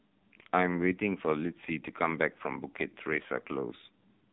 I am waiting for Litzy to come back from Bukit Teresa Close